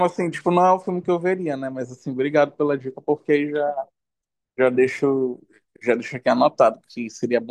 assim, tipo, não é o filme que eu veria, né? Mas assim, obrigado pela dica, porque aí já, já deixo, já deixo aqui anotado, que seria bom